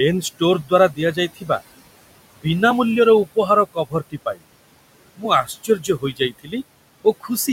pain store ଦ୍ୱାରା ଦିଆଯାଇଥିବା ବିନାମୂଲ୍ୟର ଉପହାର କଭର୍‌ଟି ପାଇ ମୁଁ ଆଶ୍ଚର୍ଯ୍ୟ ହୋଇଯାଇଥିଲି ଓ ଖୁସି